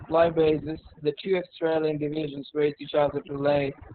supply bases the two Australian divisions raced each other to Lae.